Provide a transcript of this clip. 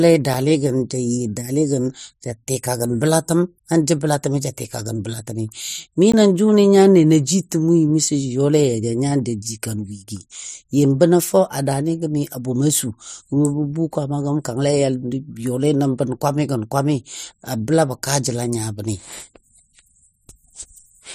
dali gən ja yɨ dali gən ja tika gən bəlatəm na jə bəlatəmi ja tika gən bəlatəmi. Mi nə jʊnɨ nyanne na jitəm wi miso jə yɔle ya ja nyan ja jikan wigɨ. Yɨm bənɔ fou a daani gəmi a bʊm a su nəngɔ bə bum kwaama gəm kangle yal yɔle nən bən kwami gən kwami a bəlabɔ kaajəl a nya bəni.